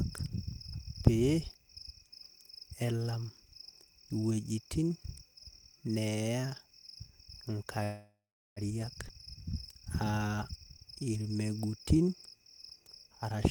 pee elam iwuejitin neya inkariak aa irmegutin arashu